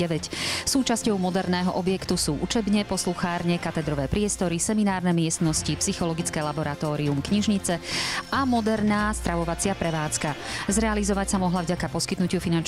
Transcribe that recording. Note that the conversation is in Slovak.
9. Súčasťou moderného objektu sú učebne, posluchárne, katedrové priestory, seminárne miestnosti, psychologické laboratórium, knižnice a moderná stravovacia prevádzka. Zrealizovať sa mohla vďaka poskytnutiu finančných